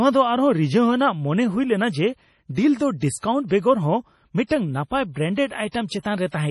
ᱫᱚ ᱟᱨᱦᱚᱸ ᱨᱤᱡᱷᱟᱹᱣ ᱟᱱᱟᱜ ᱢᱚᱱᱮ ᱦᱩᱭ ᱞᱮᱱᱟ ᱡᱮ ᱰᱤᱞ ᱫᱚ ᱰᱤᱥᱠᱟᱣᱩᱱᱴ ᱵᱮᱜᱚᱨ ᱦᱚᱸ ᱢᱤᱫᱴᱟᱝ ᱱᱟᱯᱟᱭ, ᱵᱨᱮᱱᱰᱮᱰ ᱟᱭᱴᱮᱢ ᱪᱮᱛᱟᱱ ᱨᱮ ᱛᱟᱦᱮᱸ